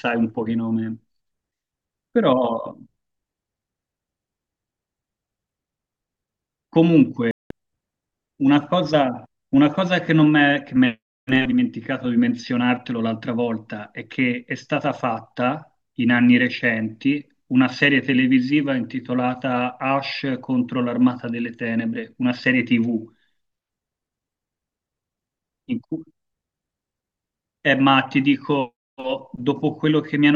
sai un pochino meno. Però Comunque, una cosa, una cosa che non m'è- che me ne ho dimenticato di menzionartelo l'altra volta è che è stata fatta in anni recenti una serie televisiva intitolata Ash contro l'Armata delle Tenebre, una serie TV in cui, Eh, ma ti dico, dopo quello che mi hanno